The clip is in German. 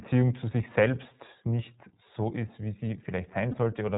Beziehung zu sich selbst nicht so ist, wie sie vielleicht sein sollte oder